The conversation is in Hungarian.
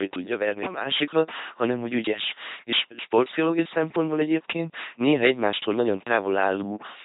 tudja verni a másikat, hanem hogy ügyes. És sportpszichológiai szempontból egyébként néha egymástól nagyon távolálló